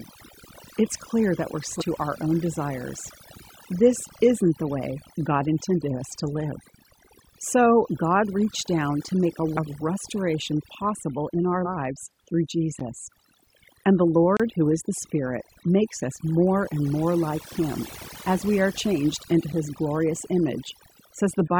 It's clear that we're slaves to our own desires. This isn't the way God intended us to live. So, God reached down to make a work of restoration possible in our lives through Jesus. And the Lord, who is the Spirit, makes us more and more like Him as we are changed into His glorious image says the